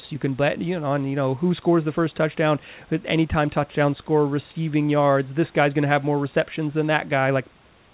You can bet you know, on, you know, who scores the first touchdown, anytime touchdown score, receiving yards. This guy's going to have more receptions than that guy. Like,